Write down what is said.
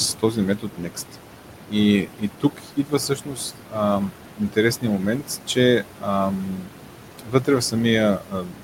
този метод next. И, и тук идва всъщност а, интересния момент, че а, вътре в самия а,